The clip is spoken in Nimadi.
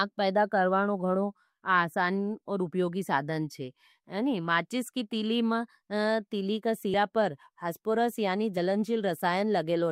माचिस की तीली में तीली का सीरा पर फास्पोरस यानी जलन शिल रसायन लगेलो